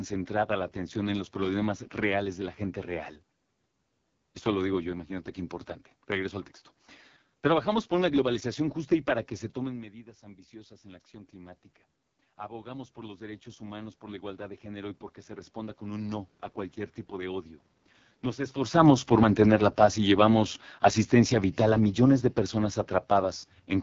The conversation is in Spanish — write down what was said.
centrada la atención en los problemas reales de la gente real. Eso lo digo yo, imagínate qué importante. Regreso al texto. Trabajamos por una globalización justa y para que se tomen medidas ambiciosas en la acción climática. Abogamos por los derechos humanos, por la igualdad de género y porque se responda con un no a cualquier tipo de odio. Nos esforzamos por mantener la paz y llevamos asistencia vital a millones de personas atrapadas en